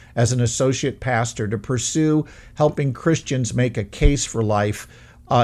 as an associate pastor to pursue helping Christians make a case for life uh,